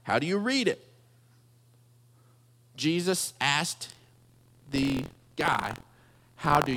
How do you read it? Jesus asked the guy, How do